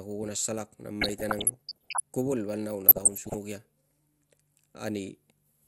ku kun asalak a maiten ang kuvul val nau nata kun sunguk ia ani